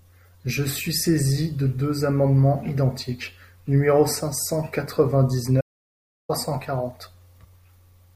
Je suis saisi de deux amendements identiques, numéros cinq cent quatre-vingt-dix-neuf trois cent quarante.